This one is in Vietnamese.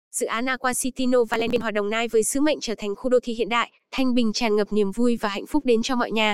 Dự án Aqua City Novaland biên hòa Đồng Nai với sứ mệnh trở thành khu đô thị hiện đại, thanh bình tràn ngập niềm vui và hạnh phúc đến cho mọi nhà,